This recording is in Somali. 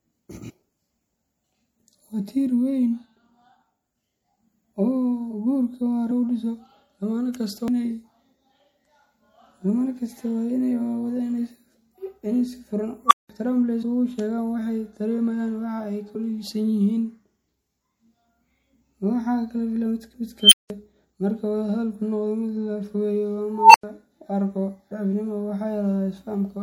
guurka waara lagu dhiso. Lamaane kastaa waa inay awoodaan inay si furan ixtiraam leh isugu sheegaan waxa ay dareemayaan, waxa ay ka welwelsan yihiin, iyo waxa ay ka filayaan midba midka Marka wada hadalku noqdo mid la iska fogeeyo ama loo arko daciifnimo, waxaa yaraada isfahamka